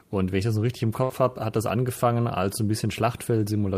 Und wenn ich das so richtig im Kopf habe, hat das angefangen als so ein bisschen Schlachtfeld-Simulation.